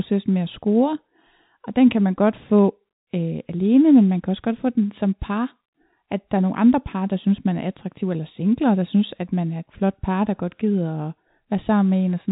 processen med at score, og den kan man godt få øh, alene, men man kan også godt få den som par. At der er nogle andre par, der synes, man er attraktiv, eller singler, der synes, at man er et flot par, der godt gider at være sammen med en og sådan